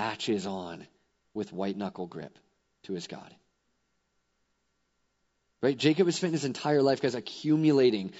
latches on with white knuckle grip to his God. Right? Jacob has spent his entire life, guys, accumulating,